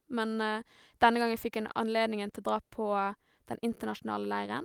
Men denne gangen fikk jeg nå anledningen til å dra på den internasjonale leiren.